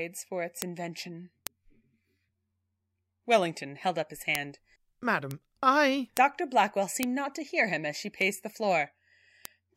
for its invention. Wellington held up his hand. Madam, I. Dr. Blackwell seemed not to hear him as she paced the floor.